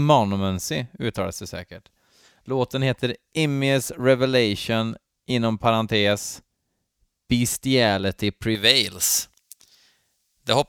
Demonomancy uttalas det säkert. Låten heter Immies Revelation inom parentes Bestiality Prevails. Det